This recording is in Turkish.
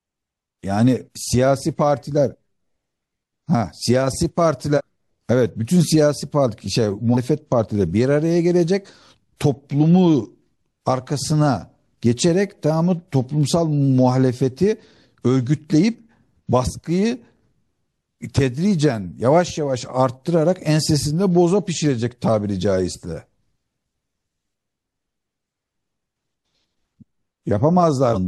Yani siyasi partiler, ha siyasi partiler, evet bütün siyasi parti, şey muhalefet partileri bir araya gelecek, toplumu arkasına geçerek tamamı toplumsal muhalefeti örgütleyip baskıyı tedricen yavaş yavaş arttırarak ensesinde boza pişirecek tabiri caizse. Yapamazlar anlamında